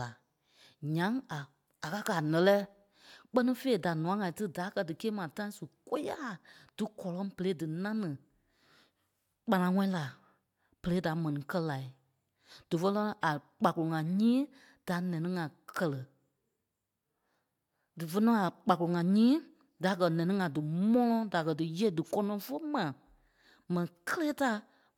la. Ǹyaŋ a- a kâa kɛ̀ a ǹɛ́lɛɛ, kpɛ́ni fêi da nûa ŋai tí da gɛ̀ dí kîe ma a tãi su kôyaa, dí gɔ́lɔŋ berei dí ńâŋ ni kpanaŋɔɔi la, berei da mɛni kɛ́ lai. Dífe lɔ́ a kpakolo ŋa nyíi da nɛnî ŋa kɛrɛi, dífe nɔ́ a kpkolo ŋa nyíi da gɛ̀ nɛnî ŋa dí mɔ̃lɔ da kɛ̀ díyêei dí kɔ́nɔŋ fé ma, mɛni kélee da